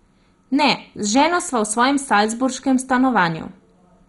Ne, z ženo sva v svojem salzburškem stanovanju.